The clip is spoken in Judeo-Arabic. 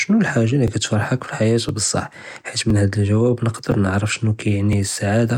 שְנּוּ אֶל-חַאגָּה לִי קַתְפַרְחֵּכ פִי אֶל-חַיַاة, בְּצַח חַיִת מִן הָא דִ' גּוֹאב נְקַדֵּר נַעְרַף שְנּוּ כַּיְעְנִי סַעְדָה